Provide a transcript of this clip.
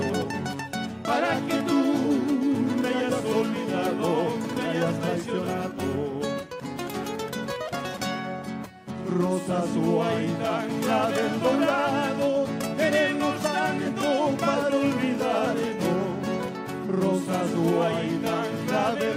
Para que tú me hayas olvidado, me hayas traicionado. Rosas la del Dorado, queremos tanto para olvidarnos. Rosas la del